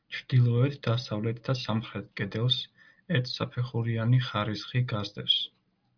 ჩრდილოეთ, დასავლეთ და სამხრეთ კედელს ერთსაფეხურიანი ხარისხი გასდევს.